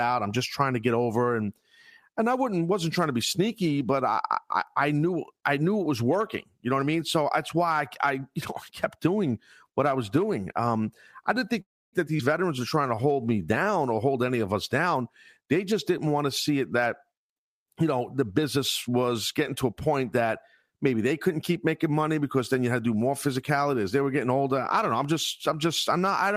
out. I'm just trying to get over and, and I wouldn't wasn't trying to be sneaky, but I, I, I knew I knew it was working. You know what I mean? So that's why I, I you know I kept doing what I was doing. Um, I didn't think that these veterans were trying to hold me down or hold any of us down. They just didn't want to see it that you know the business was getting to a point that maybe they couldn't keep making money because then you had to do more physicality as they were getting older. I don't know. I'm just I'm just I'm not I don't